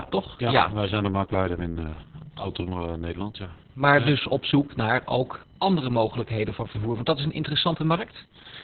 toch? Ja, wij zijn de marktleider in uh, Auto Nederland, ja. Maar dus op zoek naar ook andere mogelijkheden van vervoer. Want dat is een interessante markt.